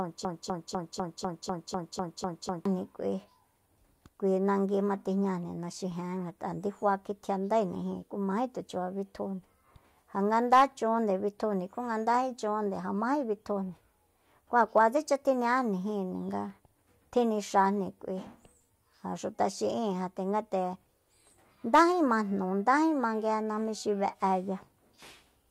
tijñajni k'ui nangui jma tijñajni naxijen ngat'a ndifa kitjiandaejnijin ku majé tuchuba bitjujni ja nga ndá chun bitjujni ku nga ndajíchunde ja majé bitjujni ku ja kuatsecha tjiña'ajnijinde nga tjinixajni k'ui ja xuta xi'in ja nde ngate ndájí ma jnu ndajíma nguije najmí xi be'eya